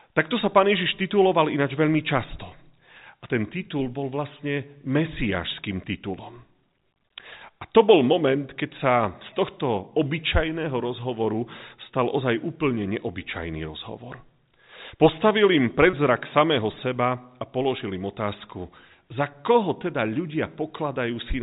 Takto sa pán Ježiš tituloval ináč veľmi často. A ten titul bol vlastne mesiašským titulom. A to bol moment, keď sa z tohto obyčajného rozhovoru stal ozaj úplne neobyčajný rozhovor. Postavil im predzrak samého seba a položil im otázku, za koho teda ľudia pokladajú syna